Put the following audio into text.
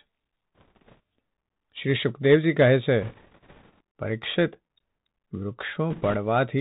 શ્રી સુખદેવજી કહે છે પરીક્ષિત વૃક્ષો પડવાથી